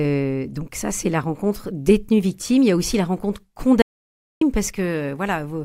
Euh, donc ça, c'est la rencontre détenue victime Il y a aussi la rencontre condamnée parce que, voilà,